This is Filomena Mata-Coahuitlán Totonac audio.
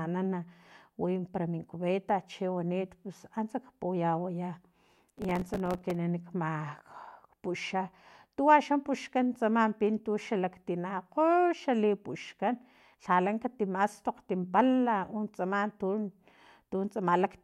win para min cubeta chi wanit pus antsa puyawaya i antsa no ekinan nakma kuxa tuwa xa puxkan tsaman pin tu xalaktina kgoxa lipuxkan lhala kati mastokgt pala untsama pin tutsama